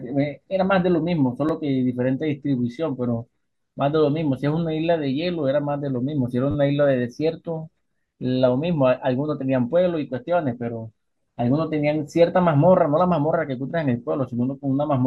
eh, era más de lo mismo, solo que diferente distribución, pero más de lo mismo. Si es una isla de hielo, era más de lo mismo. Si era una isla de desierto, lo mismo. A- Algunos tenían pueblos y cuestiones, pero algunos tenían cierta mazmorra, no la mazmorra que tú traes en el pueblo, sino una una mazmorra